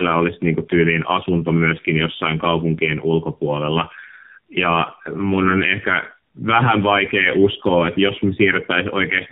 olisi niin tyyliin asunto myöskin jossain kaupunkien ulkopuolella. Ja mun on ehkä vähän vaikea uskoa, että jos me siirryttäisiin oikeasti